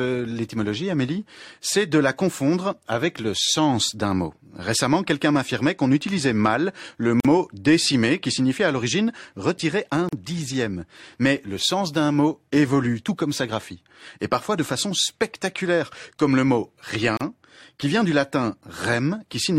de l'étymologie, Amélie, c'est de la confondre avec le sens d'un mot. Récemment, quelqu'un m'affirmait qu'on utilisait mal le mot décimé, qui signifiait à l'origine retirer un dixième. Mais le sens d'un mot évolue, tout comme sa graphie. Et parfois de façon spectaculaire, comme le mot rien, qui vient du latin rem, qui